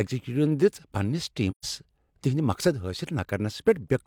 اگزیکٹون دِژٕ پننس ٹیمس تہندۍ مقصد حٲصل نہٕ کرنس پیٹھ بے